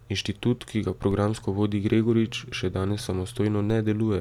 Inštitut, ki ga programsko vodi Gregorič, še danes samostojno ne deluje.